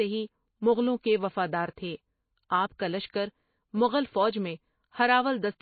سے ہی مغلوں کے وفادار تھے آپکا لشکر مغل فوج میں ھر اول دستے